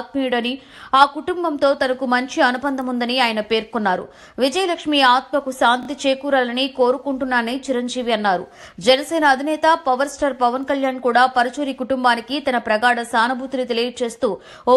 ఆత్మీయుడని ఆ కుటుంబంతో తనకు మంచి అనుబంధం ఉందని ఆయన పేర్కొన్నారు విజయలక్ష్మి ఆత్మకు శాంతి చేకూరాలని కోరుకుంటున్నానని చిరంజీవి అన్నారు జనసేన అధినేత పవర్ స్టార్ పవన్ కళ్యాణ్ కూడా పరుచూరి కుటుంబానికి తన ప్రగాఢ సానుభూతిని తెలియజేస్తూ ఓ